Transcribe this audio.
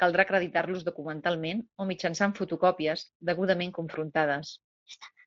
caldrà acreditar-los documentalment o mitjançant fotocòpies degudament confrontades.